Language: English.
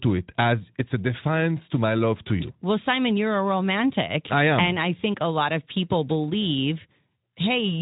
to it as it's a defiance to my love to you. Well, Simon, you're a romantic. I am. And I think a lot of people believe, hey, you